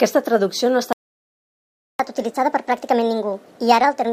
Aquesta traducció no ha estat utilitzada per pràcticament ningú, i ara el